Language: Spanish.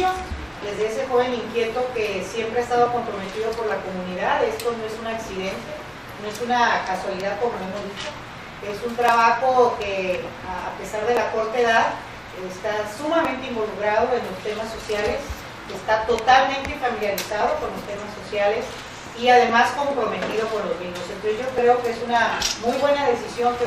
desde ese joven inquieto que siempre ha estado comprometido por la comunidad. Esto no es un accidente, no es una casualidad como hemos dicho. Es un trabajo que, a pesar de la corta edad, está sumamente involucrado en los temas sociales, está totalmente familiarizado con los temas sociales y además comprometido con los mismos. Entonces yo creo que es una muy buena decisión que